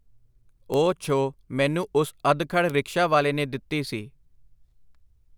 ਉਹ ਛੋਹ ਮੈਨੂੰ ਉਸ ਅਧਖੜ ਰਿਕਸ਼ਾ ਵਾਲੇ ਨੇ ਦਿੱਤੀ ਸੀ.